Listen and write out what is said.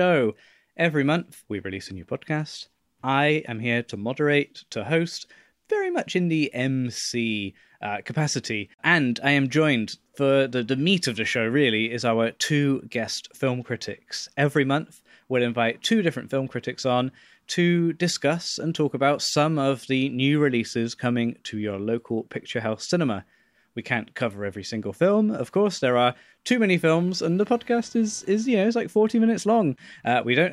show. Every month, we release a new podcast. I am here to moderate, to host, very much in the MC uh, capacity. And I am joined for the, the meat of the show, really, is our two guest film critics. Every month, we'll invite two different film critics on to discuss and talk about some of the new releases coming to your local Picturehouse cinema. We can't cover every single film, of course. There are too many films, and the podcast is is you know it's like forty minutes long. Uh, we don't